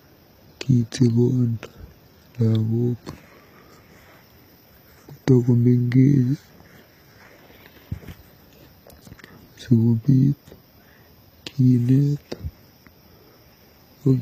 kitikon lagook kotakomengech sikobiit kineet